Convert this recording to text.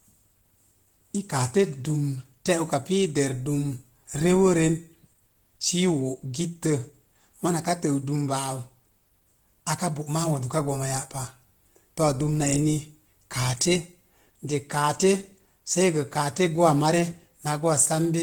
i kaate dumn, te'uka pii ider dumn rewəren sə i wo'gittə. Mona ka təu dumba au aka bo'máám haa wodu ká goma ya'pa too dumna eni kaate de kaate sei gə kaate gowa marei naa gə gowa sambe